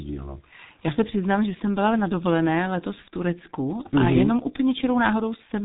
rozdíl. No. Já se přiznám, že jsem byla na dovolené letos v Turecku a mm-hmm. jenom úplně čirou náhodou jsem